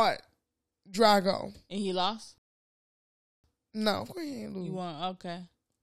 Drago. And he lost. No, of he ain't lose. You won. Okay.